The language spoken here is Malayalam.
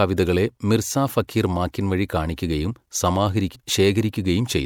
കവിതകളെ മിർസാ ഫഖിർ മാക്കിൻ വഴി കാണിക്കുകയും സമാഹരിക്കുകയും ശേഖരിക്കുകയും ചെയ്തു.